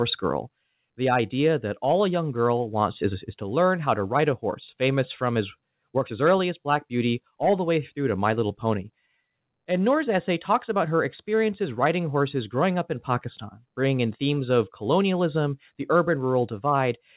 horse girl. The idea that all a young girl wants is, is to learn how to ride a horse, famous from his works as early as Black Beauty all the way through to My Little Pony. And Noor's essay talks about her experiences riding horses growing up in Pakistan, bringing in themes of colonialism, the urban rural divide,